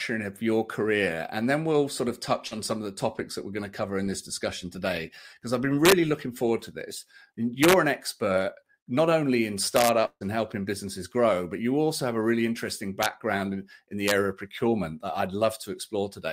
of your career, and then we'll sort of touch on some of the topics that we're going to cover in this discussion today, because I've been really looking forward to this. You're an expert not only in startups and helping businesses grow, but you also have a really interesting background in, in the area of procurement that I'd love to explore today.